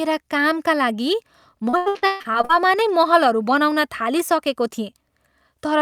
मेरो कामका लागि मैले त हावामा नै महलहरू बनाउन थालिसकेको थिएँ तर